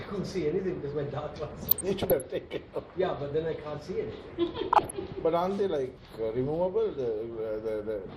couldn't see anything because my dark glasses. You should have taken off. Yeah, but then I can't see anything. but aren't they like uh, removable? The, uh, the, the